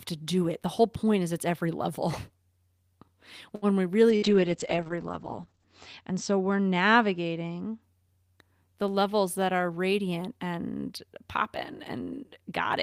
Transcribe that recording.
to do it. The whole point is it's every level. when we really do it, it's every level. And so we're navigating the levels that are radiant and popping and got